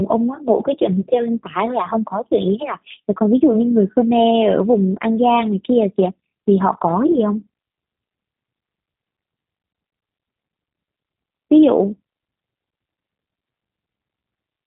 ông á mỗi cái chuyện treo lên tải là không có chuyện gì hết à thì còn ví dụ như người Khmer ở vùng An Giang này kia kìa thì họ có cái không ví dụ